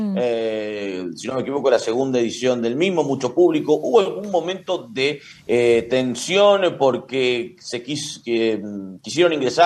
mm. eh, si no me equivoco, la segunda edición del mismo, mucho público. Hubo algún momento de eh, tensión porque se mm, quisieron ingresar